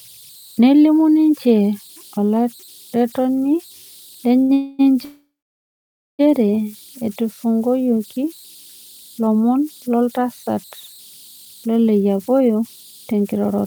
Nelimu ninye olaretonni lenye njere etufung'oyioki lomon loltasat Oleyiapoyo tenkiroroto